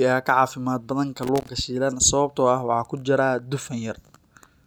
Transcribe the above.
ayaa ka caafimaad badan kalluunka shiilan sababtoo ah waxa ku jira dufan yar.